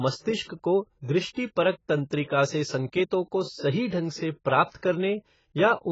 मस्तिष्क को दृष्टिपरक तंत्रिका से संकेतों को सही ढंग से प्राप्त करने या